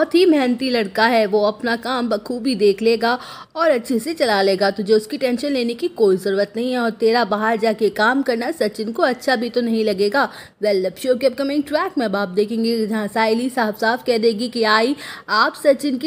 ही मेहनती लड़का है वो अपना काम बखूबी देख लेगा और अच्छे से चला लेगा तुझे उसकी टेंशन लेने की कोई ज़रूरत नहीं है और तेरा बाहर जाके काम करना सचिन को अच्छा भी तो नहीं लगेगा वेल लव शो के अपकमिंग ट्रैक में अब आप देखेंगे जहाँ साइली साफ साफ कह देगी कि आई आप आप सचिन की